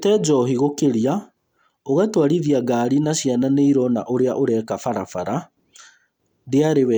njohi gũkĩria, ũgatwarithia ngari na ciana nĩirona ũrĩa ũreka Barabara, ndĩarĩ